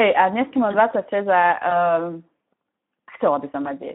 Hej, a dnes keď mám 26 a um, chcela by som mať dieťa.